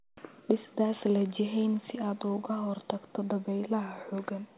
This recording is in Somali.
Dhis daas leh jihayn si aad uga hortagto dabaylaha xooggan.